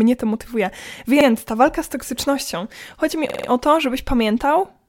mnie to motywuje. Więc ta walka z toksycznością. Chodzi mi o to, żebyś pamiętał,